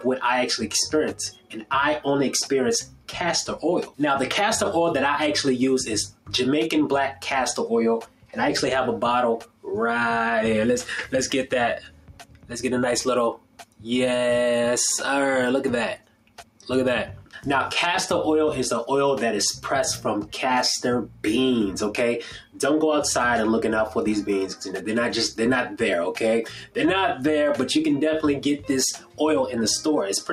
what I actually experienced. And I only experienced castor oil. Now, the castor oil that I actually use is Jamaican black castor oil. And I actually have a bottle right here. Let's, let's get that. Let's get a nice little, yes sir, look at that. Look at that. Now, castor oil is the oil that is pressed from castor beans, okay? Don't go outside and looking out for these beans. They're not just, they're not there, okay? They're not there, but you can definitely get this oil in the store. It's pretty